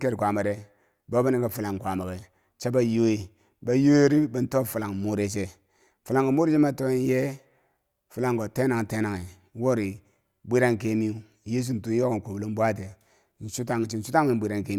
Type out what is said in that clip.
ker kwaamare bobinang kefilang kwaama ke whe bobo nyowe bo nyowen rebon to filang moreche filang ko more che matoa nyeh? filang ko tenang tenaghe wori bwiran ke miu yeechu too yoken kwoblom bwatiye chitang chichitang men bwiran